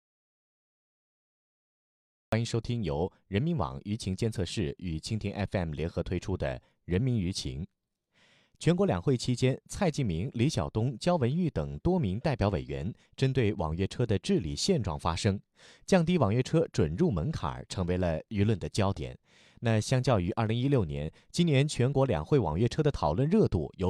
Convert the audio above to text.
走欢迎收听由人民网舆情监测室与蜻蜓 FM 联合推出的《人民舆情》。全国两会期间，蔡继明、李晓东、焦文玉等多名代表委员针对网约车的治理现状发声，降低网约车准入门槛成为了舆论的焦点。那相较于2016年，今年全国两会网约车的讨论热度有